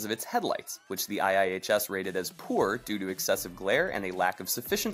of its headlights, which the IIHS rated as poor due to excessive glare and a lack of sufficient